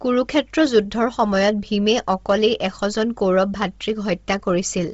কুৰুক্ষেত্ৰ যুদ্ধৰ সময়ত ভীমে অকলেই এশজন কৌৰৱ ভাতৃক হত্যা কৰিছিল।